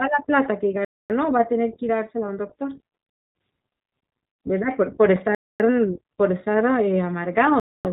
la plata que ganó va a tener que ir a dársela a un doctor. ¿verdad? Por, por estar, por estar eh, amargado,